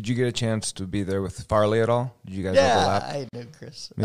you get a chance to be there with Farley at all? Did you guys yeah, overlap? I knew Chris. Yeah.